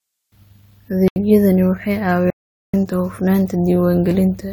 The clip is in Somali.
Adeegyadani waxay caawiyaan hubinta hufnaanta diiwaangelinta.